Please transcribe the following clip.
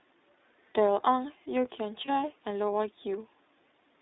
Darrell Ang Yeo Kian Chai and Loh Wai Kiew